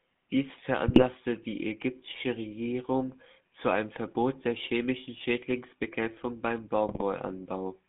Dies veranlasste die ägyptische Regierung zu einem Verbot der chemischen Schädlingsbekämpfung beim Baumwollanbau.